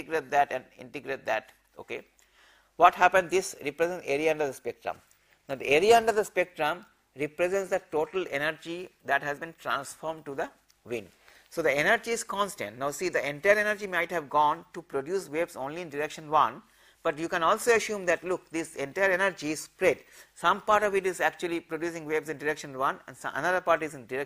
integrate that and integrate that, okay. What happened? This represents area under the spectrum. Now the area under the spectrum represents the total energy that has been transformed to the wind. So the energy is constant. Now see the entire energy might have gone to produce waves only in direction 1, but you can also assume that look this entire energy is spread some part of it is actually producing waves in direction 1 and another part is in